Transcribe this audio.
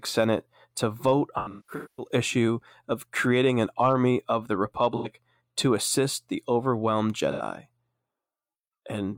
Senate to vote on the critical issue of creating an army of the Republic to assist the overwhelmed Jedi. And